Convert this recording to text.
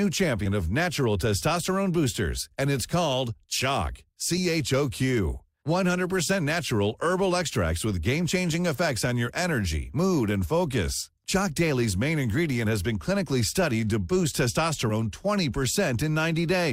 champion of natural testosterone boosters, and it's called CHOQ. C H O Q. 100% natural herbal extracts with game changing effects on your energy, mood, and focus. Choq Daily's main ingredient has been clinically studied to boost testosterone 20% in 90 days.